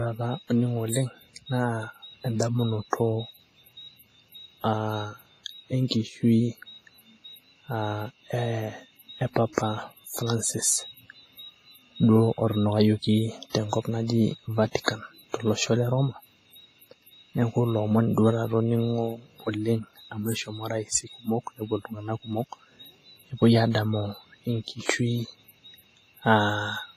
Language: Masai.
taata oning'o oleng' naa eda boloto, enkishui e papa francis, duo otunukayioki tenkop naji bertikan tolosho le roma, neeku ilo omoni duoo taata oning'o oleng' amu eshomo raisi kumok, nepuo loshon kumok. amu enkishui